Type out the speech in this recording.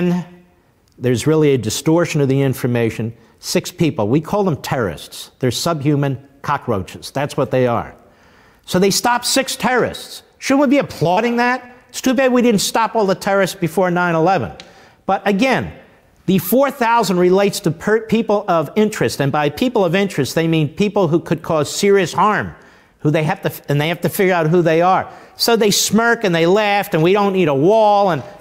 there's really a distortion of the information. Six people, we call them terrorists. They're subhuman cockroaches. That's what they are. So they stopped six terrorists. Shouldn't we be applauding that? It's too bad we didn't stop all the terrorists before 9 11. But again, the 4,000 relates to people of interest, and by people of interest, they mean people who could cause serious harm who they have to, and they have to figure out who they are. So they smirk and they laugh, and we don't need a wall and,